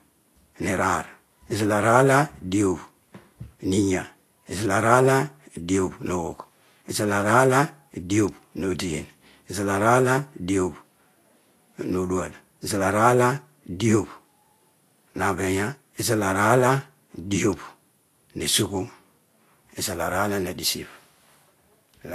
niraar izalaraala nadiabh mya izalaraala diabh agh izalaraala diabh oda izalaraala diabh noduae izalaraala diabh nashiya izalaraala diabh nesugho izalaraala uadisibh